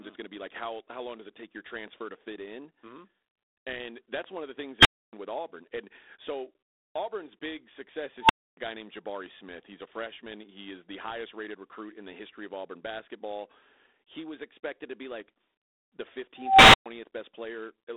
mm-hmm. it's mm. going to be like how how long does it take your transfer to fit in? Mm-hmm. And that's one of the things with Auburn. And so Auburn's big success this guy named Jabari Smith. He's a freshman. He is the highest rated recruit in the history of Auburn basketball. He was expected to be like the 15th, 20th best player,